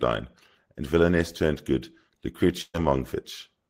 and villainess-turned-good Lucrezia Mongfish.